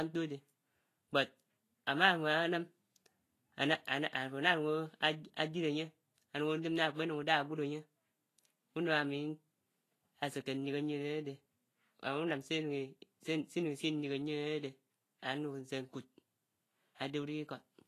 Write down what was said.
ntò ádè but ámá Nung ànàm àfò áná Nung ájidè ánung ájem ná àkpè nyung ádá áwòd ányè. Unam Ami aseke andige nien ádèdè or nuam sè ámi, sè ámi sè inung is ndige ánungu nsè nkud ádè uruk ukòt.